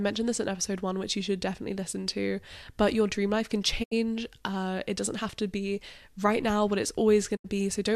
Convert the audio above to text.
mentioned this in episode one, which you should definitely listen to. But your dream life can change. Uh, it doesn't have to be right now what it's always going be. So don't